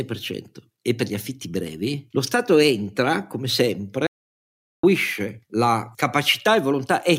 26%, e per gli affitti brevi, lo Stato entra, come sempre, attribuisce la capacità e volontà